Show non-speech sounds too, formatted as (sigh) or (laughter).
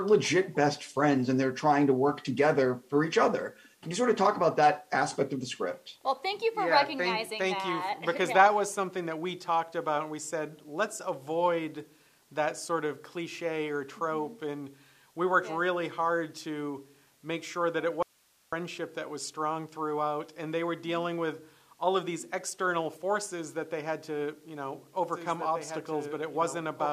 legit best friends and they're trying to work together for each other. Can you sort of talk about that aspect of the script? Well, thank you for yeah, recognizing thank, thank that. you, because (laughs) that was something that we talked about and we said, let's avoid that sort of cliche or mm-hmm. trope. Mm-hmm. And we worked yeah. really hard to make sure that it was friendship that was strong throughout and they were mm-hmm. dealing with all of these external forces that they had to, you know, overcome obstacles, but it wasn't about